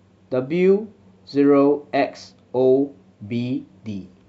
W zero X O B D